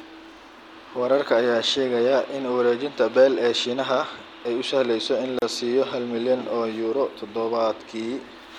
Wararka ayaa sheegaya in u wareejinta Bale ee Shiinaha ay u sahleyso in la siiyo hal milyan oo Yuuro todobaadkii.